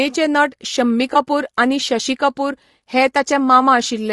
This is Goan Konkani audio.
नट शम्मी कपूर आनी शशि कपूर हे ताचे मामा आशिल्ले.